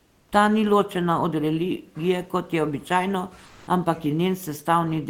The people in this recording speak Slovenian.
Ta ni ločena od religije, kot je običajno, ampak je njen sestavni